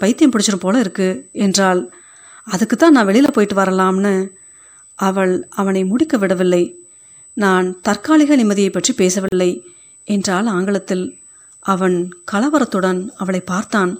பைத்தியம் பிடிச்சிடும் போல இருக்கு என்றாள் அதுக்கு தான் நான் வெளியில் போயிட்டு வரலாம்னு அவள் அவனை முடிக்க விடவில்லை நான் தற்காலிக நிம்மதியை பற்றி பேசவில்லை என்றாள் ஆங்கிலத்தில் அவன் கலவரத்துடன் அவளை பார்த்தான்